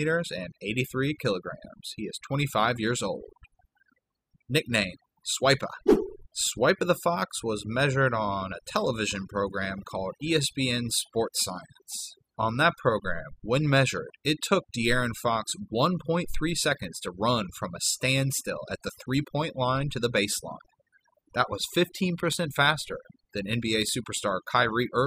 and 83 kilograms. He is 25 years old. Nickname Swiper. Swiper the Fox was measured on a television program called ESPN Sports Science. On that program, when measured, it took De'Aaron Fox 1.3 seconds to run from a standstill at the three point line to the baseline. That was 15% faster than NBA superstar Kyrie